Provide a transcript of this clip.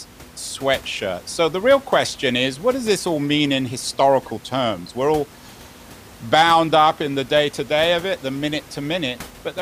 sweatshirt. So the real question is, what does this all mean in historical terms? We're all bound up in the day to day of it, the minute to minute, but there